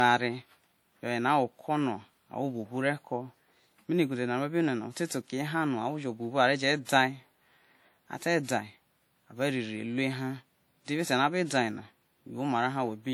eware oyena ho oko no awho buobu are ko, bino igode na no we be rue na ote to oke eha no awho jo buobu are je dai, a te dai are re hai ru eha, no abe dai na yo wo omara yo wo bi